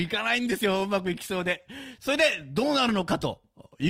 いかないんですようまくいきそうでそれでどうなるのかとい